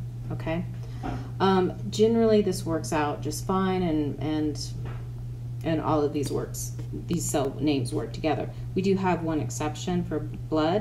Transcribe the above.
okay? Um, generally, this works out just fine, and and and all of these works, these cell names work together. We do have one exception for blood,